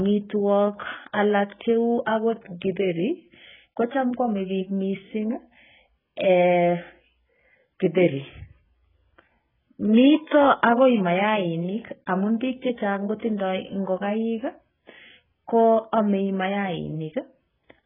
omitwok alak cheu akot kitheri kocham koomei biik mising kitheri mito akoi mayainik amun biik chechang' kotindoi ngokaik koamei mayainik